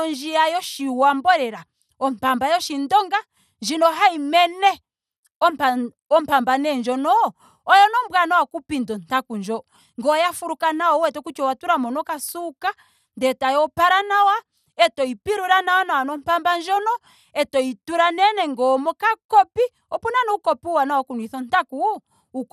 ndji yoshiwambo lela. Ompamba yoshindonga ndjino hayi mene. ompamba nee ndjono oyo nee ombwaanawa oku pinda ontaku ndjo. Ngele oya fuluka nawa wu wete kutya owa tulamo nokasuuka ndele tayi opala nawa. etoyi pilula nawa nawa nompamba ndjono etoyi tula nee nando omokakopi. Opena nee uukopi uuwanawa woku nwitha ontaku.